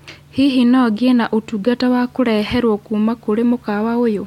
hihi no ngĩe na ũtungata wa kũreherwo kuuma kũrĩ mũkawa ũyũ